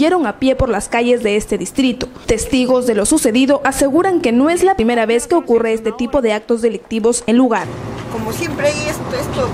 huyeron a pie por las calles de este distrito. Testigos de lo sucedido aseguran que no es la primera vez que ocurre este tipo de actos delictivos el lugar como siempre hay estos